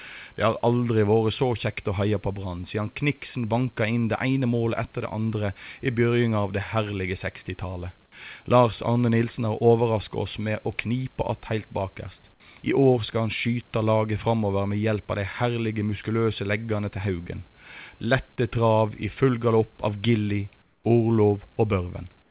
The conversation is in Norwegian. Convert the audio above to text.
Det har aldri vært så kjekt å heie på Brann siden Kniksen banka inn det ene målet etter det andre i begynnelsen av det herlige 60-tallet. Lars Arne Nilsen har overraska oss med å knipe att helt bakerst. I år skal han skyte laget framover med hjelp av de herlige muskuløse leggene til Haugen lette trav i full galopp av Gilly, Orlov og Børven.